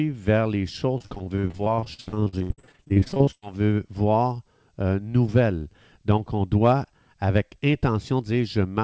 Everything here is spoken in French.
vers les choses qu'on veut voir changer, les choses qu'on veut voir euh, nouvelles. Donc, on doit avec intention de dire je